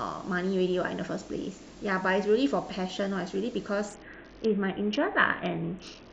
err money really work in the first place but it's really for passion actually because its my interest lah and